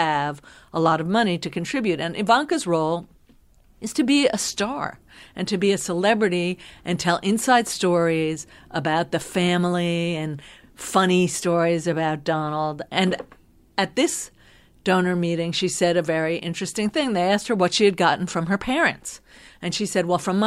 have a lot of money to contribute. And Ivanka's role is to be a star and to be a celebrity and tell inside stories about the family and funny stories about Donald. And at this donor meeting, she said a very interesting thing. They asked her what she had gotten from her parents. And she said, Well, from my